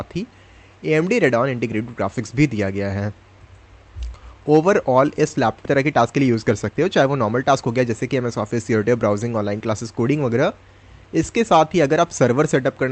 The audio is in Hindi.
he A M D Radeon integrated graphics भी दिया गया है ओवरऑल इस लैपटॉप तरह के टास्क के लिए यूज़ कर सकते हो चाहे वो नॉर्मल टास्क हो गया जैसे कि M S Office YouTube browsing online classes coding वगैरह इसके साथ ही अगर आप सर्वर सेटअप करना